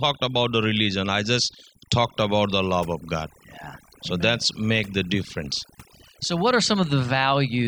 talk about the religion. I just talked about the love of God. Yeah. So Amen. that's make the difference. So what are some of the values